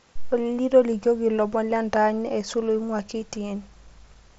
olly tolikioki ilomon lentaani aisul oingua k.t.n